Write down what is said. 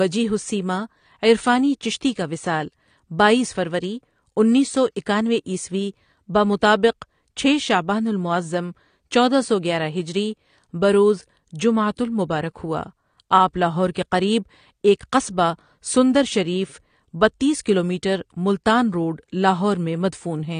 وجیہ السیما عرفانی چشتی کا وصال باییس فروری اُنیس سو اکانوے عیسوی بمطابق چھ شعبان المعظم چودہ سو گیارہ ہجری بروز جمعۃ المبارک ہوا آپ لاہور کے قریب ایک قصبہ سندر شریف بتیس کلومیٹر ملتان روڈ لاہور میں مدفون ہیں